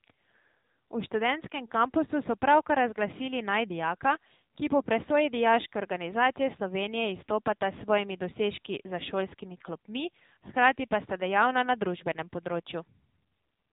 V študentskem kampusu so pravkar razglasili najdijaka, ki po presoji Dijaške organizacije Slovenije izstopata s svojimi dosežki za šolskimi klopmi, hkrati pa sta dejavna na družbenem področju.